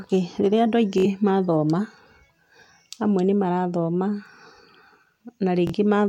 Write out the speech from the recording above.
Rĩrĩa andũ aingĩ mathoma, amwe nĩ marathoma, na rĩngĩ